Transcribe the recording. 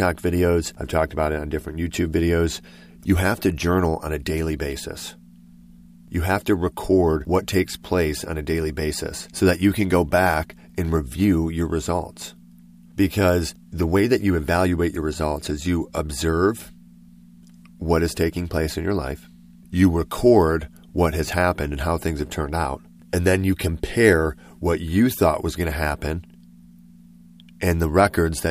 TikTok videos, I've talked about it on different YouTube videos. You have to journal on a daily basis. You have to record what takes place on a daily basis so that you can go back and review your results. Because the way that you evaluate your results is you observe what is taking place in your life, you record what has happened and how things have turned out. And then you compare what you thought was going to happen and the records that